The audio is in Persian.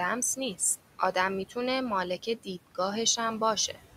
لمس نیست. آدم میتونه مالک دیدگاهش هم باشه.